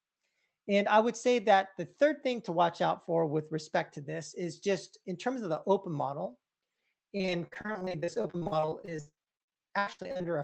And I would say that the third thing to watch out for with respect to this is just in terms of the open model. And currently, this open model is actually under a